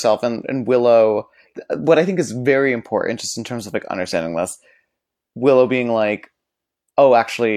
herself and, and Willow. What I think is very important, just in terms of like understanding this, Willow being like, "Oh, actually,